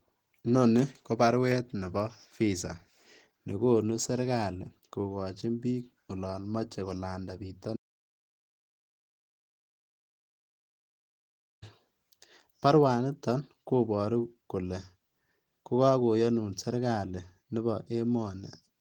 Nonii kobarwet nebo visa nekonu serikali kokochin biik olon moche kolanda bitonin barwaniton koboru kolee kokakoyonun serikali neboo emoni